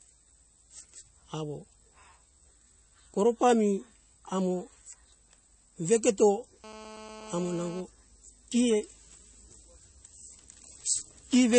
awo koropami amo vegeto amo nango kiei ki